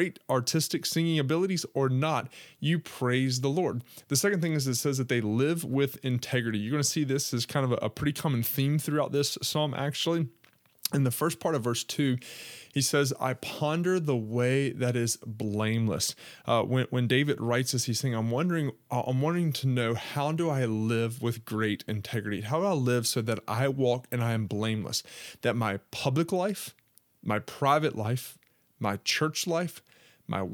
artistic singing abilities or not, you praise the Lord. The second thing is it says that they live with integrity. You're going to see this as kind of a, a pretty common theme throughout this psalm, actually in the first part of verse 2 he says i ponder the way that is blameless uh, when, when david writes this he's saying i'm wondering uh, i'm wanting to know how do i live with great integrity how do i live so that i walk and i am blameless that my public life my private life my church life my